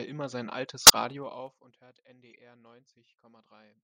er immer sein altes Radio auf und hört NDR neunzig Komma drei.